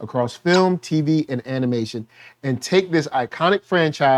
across film, TV, and animation and take this iconic franchise